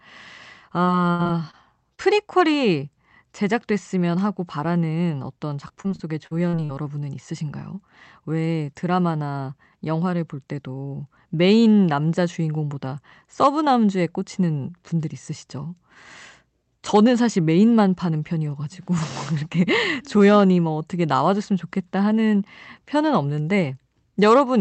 아, 프리퀄이 제작됐으면 하고 바라는 어떤 작품 속의 조연이 여러분은 있으신가요? 왜 드라마나 영화를 볼 때도 메인 남자 주인공보다 서브 남주에 꽂히는 분들 있으시죠? 저는 사실 메인만 파는 편이어가지고 이렇게 조연이 뭐 어떻게 나와줬으면 좋겠다 하는 편은 없는데 여러분